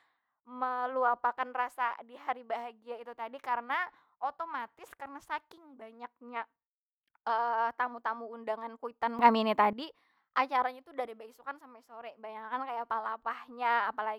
meluapakan rasa di hari bahagia itu tadi. Karena, otomatis karena saking banyaknya tamu- tamu undangan kuitan kami nih tadi. Acaranya tu dari baisukan sampe sore. Bayang akan kaya apa lapahnya, apa lagi